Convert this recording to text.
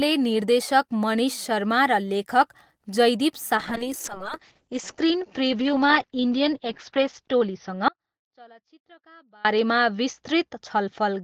निर्देशक मनीष शर्मा र लेखक जयदीप साहनीसँग स्क्रिन प्रिभ्यूमा इन्डियन एक्सप्रेस टोलीसँग बारेमा विस्तृत छलफल